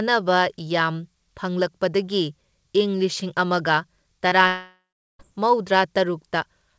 ꯀꯥꯟꯅꯕ ꯌꯥꯝ ꯐꯪꯂꯛꯄꯗꯒꯤ ꯏꯪ ꯂꯤꯁꯤꯡ ꯑꯃꯒ ꯇꯔꯥꯅꯤꯊꯣꯢ ꯃꯧꯗ꯭ꯔꯥꯇꯔꯨꯛꯇ